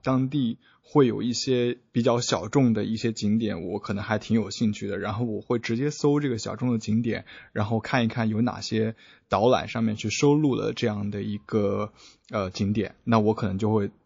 当地。会有一些比较小众的一些景点，我可能还挺有兴趣的。然后我会直接搜这个小众的景点，然后看一看有哪些导览上面去收录了这样的一个呃景点。那我可能就会